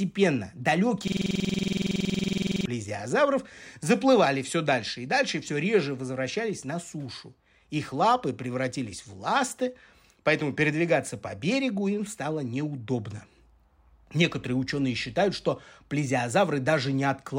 Постепенно далекие плезиозавров заплывали все дальше и дальше, все реже возвращались на сушу. Их лапы превратились в ласты, поэтому передвигаться по берегу им стало неудобно. Некоторые ученые считают, что плезиозавры даже не